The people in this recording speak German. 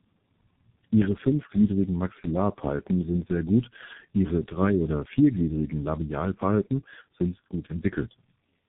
Ihre fünfgliedrigen Maxillarpalpen sind sehr gut, ihre drei- oder viergliedrigen Labialpalpen sind gut entwickelt.